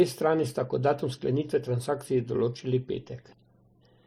strani sta kot datum sklenitve transakcije določili petek.